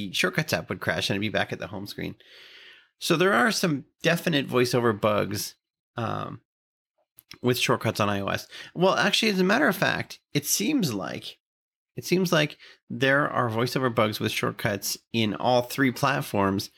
shortcuts app would crash and it would be back at the home screen. So there are some definite VoiceOver bugs um, with shortcuts on iOS. Well, actually, as a matter of fact, it seems like it seems like there are voiceover bugs with shortcuts in all three platforms,